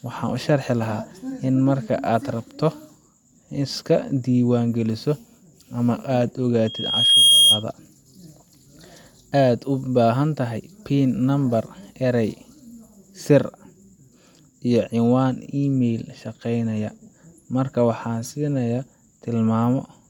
Waxaan u sharxi lahaa in marka aad rabto inaad iska diiwaan geliso ama aad ogaatid canshuurtaada, aad u baahantahay PIN number, eray sir ah, iyo cinwaan email shaqeynaya. Markaa waxaan siinayaa tilmaamo